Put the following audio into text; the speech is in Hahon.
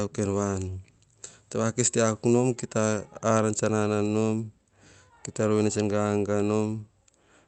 akuk en vanu. Patsa kes te akuk nom, mukai ta aran tsan anan nom, ki ta ruwene tsan ganga nom.